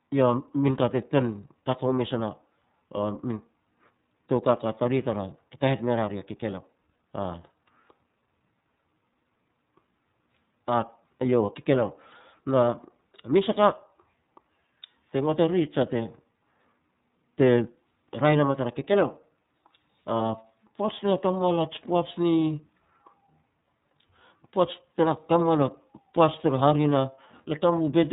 eiau min ka te tuan kat home se na a min tou kaka tariri tara, te kahet me ria ri a kekeleo eiau a kekeleo, na mes a ka te ngot e riri, jia te-te raeh nam a tar kekeleo, a poaj te na ke me moa lo a ji poaj ni poaj tena kame moa lo a poaj hare na le kame mu birthday